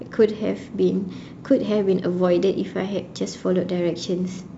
could have been could have been avoided if I had just followed directions